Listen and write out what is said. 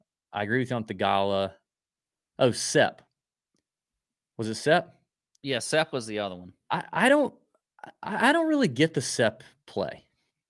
I agree with you on Theegala. Oh, Sep. Was it Sep? Yeah, Sep was the other one. I, I don't I, I don't really get the Sep play.